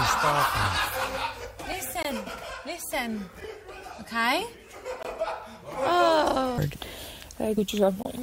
me. I'm looking sparkling. Listen, listen, okay?